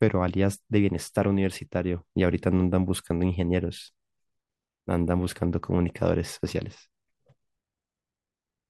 pero alias de bienestar universitario, y ahorita no andan buscando ingenieros, andan buscando comunicadores sociales.